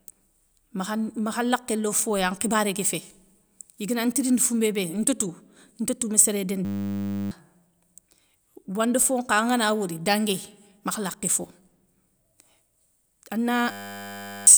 makhan makha lakhé lo foya an khibaré gui fé, igana ntirindi foumbé bé, ntoutou ntoutou mi séré déni Wanda fo nkha angana wori danguéy, makha lakhi fo, ana